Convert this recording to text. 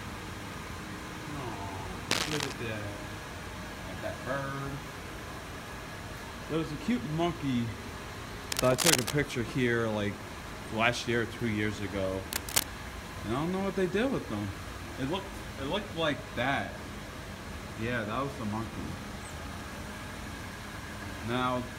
Aww, look at that. that bird. There was a cute monkey that I took a picture here like last year or two years ago. And I don't know what they did with them. It looked it looked like that. Yeah, that was the monkey. Now